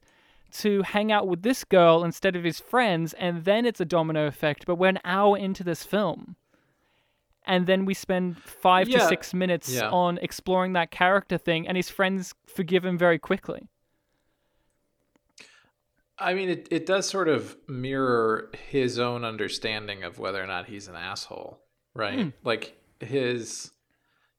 to hang out with this girl instead of his friends, and then it's a domino effect. But we're an hour into this film. And then we spend five yeah. to six minutes yeah. on exploring that character thing, and his friends forgive him very quickly. I mean, it, it does sort of mirror his own understanding of whether or not he's an asshole, right? Mm. Like his